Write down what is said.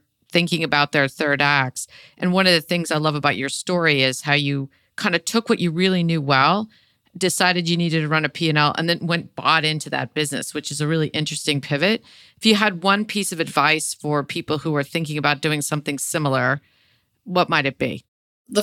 thinking about their third acts. And one of the things I love about your story is how you kind of took what you really knew well, decided you needed to run a P&L and then went bought into that business, which is a really interesting pivot. If you had one piece of advice for people who are thinking about doing something similar, what might it be? The